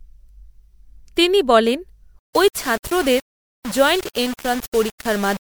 তিনি বলেন, ওই ছাত্রদের জয়েন্ট এন্ট্রান্স পরীক্ষার